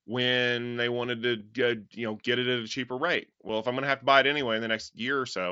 when they wanted to, uh, you know, get it at a cheaper rate. Well, if I'm going to have to buy it anyway in the next year or so,